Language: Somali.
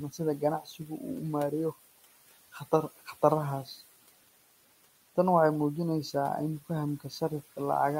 sida ganacsigu u maareeyo khatarahaas. Tan waxay muujinaysaa in fahamka sarrifka lacagaha